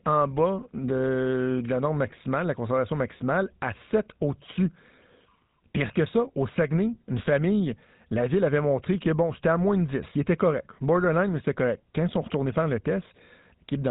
en bas de, la norme maximale, la concentration maximale, à 7 au-dessus. Pire que ça, au Saguenay, une famille, la ville avait montré que, bon, c'était à moins de 10. Il était correct. Borderline, mais c'était correct. Quand ils sont retournés faire le test, l'équipe